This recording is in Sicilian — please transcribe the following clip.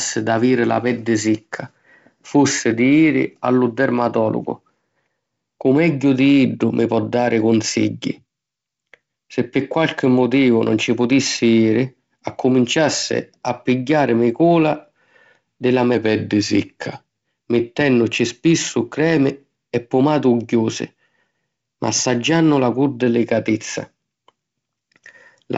d'aviri la peddi sicca, fussi di jiri a lu dermatòlogu. Cu' megghiu di iddu mi po dari cunsigghiu? Si pi qualchi mutivu nun ci putissi jiri, accuminciassi a pigghiàrimi cura di la me peddi sicca mittènuci spissu cremi e pumati ugghiusi, massaggiànnula cu dilicatizza. La